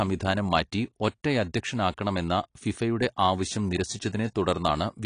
അദ്ധ്യക്ഷസംവിധാനം മാറ്റി ഒറ്റയധ്യക്ഷനാക്കണമെന്ന ഫിഫയുടെ ആവശ്യം നിരസിച്ചതിനെ തുടർന്നാണ്